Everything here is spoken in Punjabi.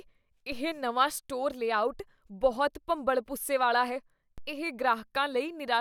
ਇਹ ਨਵਾਂ ਸਟੋਰ ਲੇਆਉਟ ਬਹੁਤ ਭੰਬਲਭੂਸੇ ਵਾਲਾ ਹੈ। ਇਹ ਗ੍ਰਾਹਕਾਂ ਲਈ